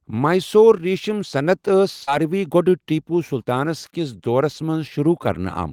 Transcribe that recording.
میسور ریٖشٕم صنعت ٲس ساروِی گۄڈٕ ٹیپو سلطانس کِس دورس منٛز شروٗع كرنہٕ آمژ